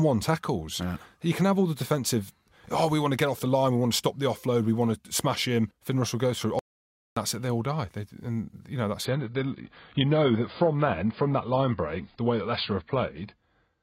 one tackles. Yeah. You can have all the defensive oh, we want to get off the line, we want to stop the offload, we want to smash him. Finn Russell goes through that's it. They all die. They, and you know that's the end. They, you know that from then, from that line break, the way that Leicester have played,